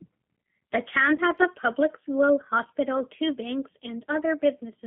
The town has a public school, hospital, two banks, and other businesses